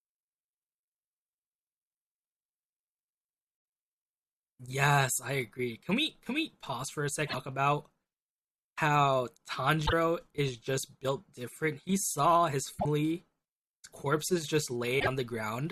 Yes, I agree. Can we can we pause for a second talk about how Tanjiro is just built different? He saw his family corpses just laying on the ground,